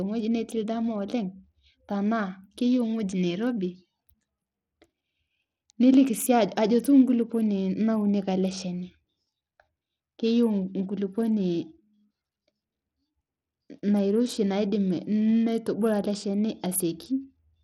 teng'oji netii ldamaa oleng' tanaa keyeu ng'oji neirobi, niliki sii ajo ajotuu nguluponi nauneki alesheni keyeu ng'uluponi nairoshi naidem neitubolo asieki